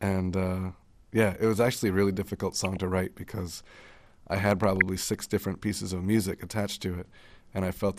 And uh, yeah, it was actually a really difficult song to write because I had probably six different pieces of music attached to it, and I felt